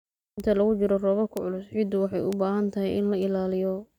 Inta lagu jiro roobabka culus, ciidda waxay u baahan tahay in la ilaaliyo.